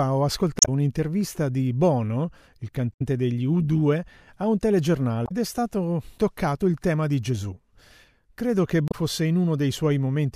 fa ho ascoltato un'intervista di Bono, il cantante degli U2, a un telegiornale ed è stato toccato il tema di Gesù. Credo che fosse in uno dei suoi momenti